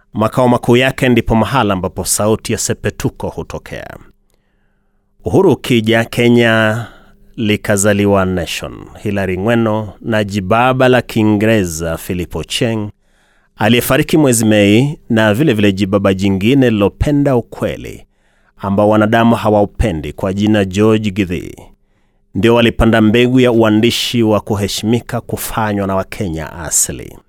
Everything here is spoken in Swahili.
makao makuu yake ndipo mahala ambapo sauti ya sepetuko hutokea. Uhuru ukija, Kenya likazaliwa Nation, Hilary Ng'weno na jibaba la Kiingereza Philip Ochieng aliyefariki mwezi Mei, na vilevile vile jibaba jingine lilopenda ukweli ambao wanadamu hawaupendi kwa jina George Githii ndio walipanda mbegu ya uandishi wa kuheshimika kufanywa na Wakenya asili.